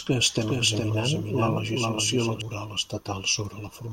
que estem examinant, la legislació laboral estatal sobre la